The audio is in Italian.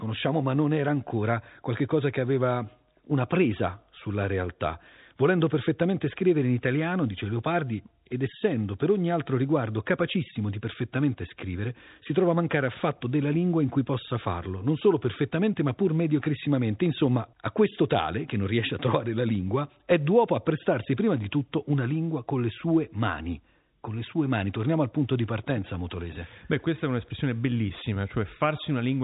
conosciamo, ma non era ancora qualcosa che aveva una presa sulla realtà, volendo perfettamente scrivere in italiano, dice Leopardi, ed essendo per ogni altro riguardo capacissimo di perfettamente scrivere, si trova a mancare affatto della lingua in cui possa farlo, non solo perfettamente ma pur mediocrissimamente. Insomma, a questo tale, che non riesce a trovare la lingua, è duopo a prestarsi prima di tutto una lingua con le sue mani con le sue mani. Torniamo al punto di partenza, Motorese. Beh, questa è un'espressione bellissima, cioè farsi una lingua